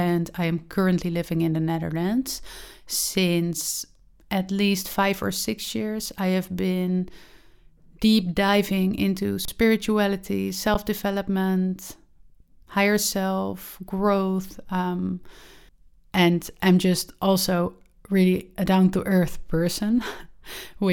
and I am currently living in the Netherlands. Since at least five or six years, I have been deep diving into spirituality, self development, higher self, growth. Um, and I'm just also really a down to earth person,